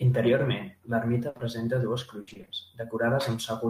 Interiorment l'ermita presenta dues crugies, decorades amb sòcol